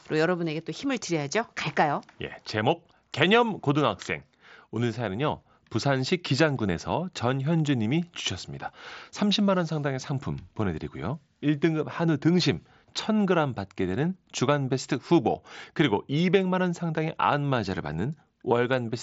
여러분에게 또 힘을 드려야죠. 갈까요? 예. 제목 개념 고등학생. 오늘 사연은요. 부산시 기장군에서 전현주 님이 주셨습니다. 30만 원 상당의 상품 보내 드리고요. 1등급 한우 등심 1000g 받게 되는 주간 베스트 후보, 그리고 200만 원 상당의 안마자를 받는 월간 베스트